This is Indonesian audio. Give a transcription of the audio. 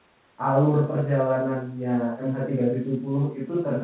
alur perjalanannya MH370 itu